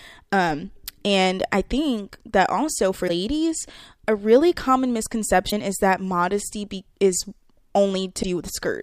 Um and I think that also for ladies, a really common misconception is that modesty be- is only to do with skirts.